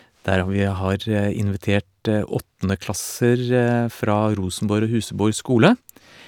Der ha vi har invitert åttendeklasser fra Rosenborg og Huseborg skole